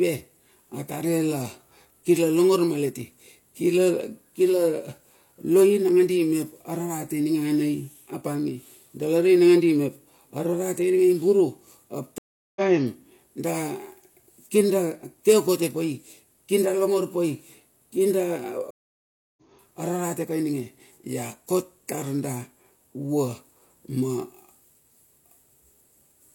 atare kir la longor malet kir la loi nadi mep a ararate ininge anai ap ami dala rei mandi ararate ininge i buru ap taem kir da ke okote pai kiri da longor pai kirda ararate ka ininge ia kot tar da vua ma